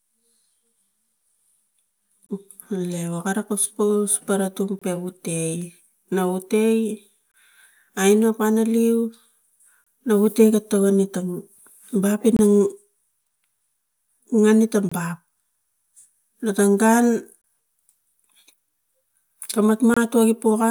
Le gara kuskus pana tum ga butai na vutai aino panaleu na vutai ga tangaine tang bap ina, langeta bap lo tang gun ta matmat wogi poka